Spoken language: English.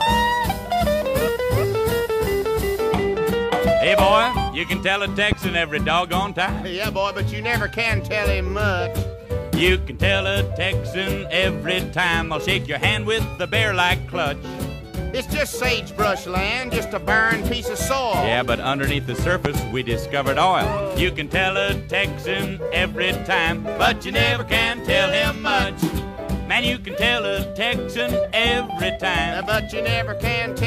Hey, boy, you can tell a Texan every doggone time. Yeah, boy, but you never can tell him much. You can tell a Texan every time. I'll shake your hand with the bear like clutch. It's just sagebrush land, just a barren piece of soil. Yeah, but underneath the surface we discovered oil. You can tell a Texan every time, but you never can tell him much. Man, you can tell a Texan every time, but you never can